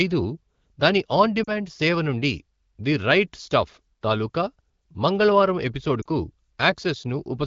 ఐదు దాని on demand సేవ నుండి ది రైట్ స్టఫ్ తాలూకా మంగళవారం ఎపిసోడ్కు యాక్సెస్ను